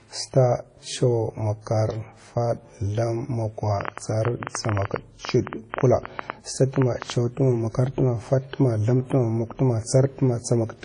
Stad, chaw, makar, fad, zlam, mokwa, tsarrd, tsamakid, chudè, kulla. stad tma, chaw tma, makar tma, fad tma, zlam tma, mokwa tma, tsarrd tma, tsamakid